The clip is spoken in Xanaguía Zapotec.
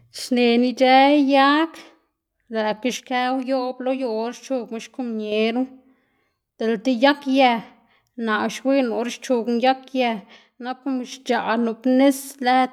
xnená ic̲h̲ë yag lëꞌkga xkëwu yoꞌb lo yu or xchugma xkomieru, diꞌl ti yagyë naꞌ xwiyná or xchugná yagyë nap xc̲h̲aꞌ nup nis lëd